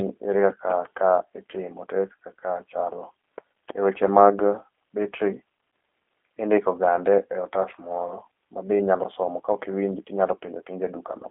ere kaka ka itimo, to ere kaka ka chalo. E weche mag battery indikogande e otas moro, ma be inyalo somo ka ok iwinji to inyalo penjo apenja e dukano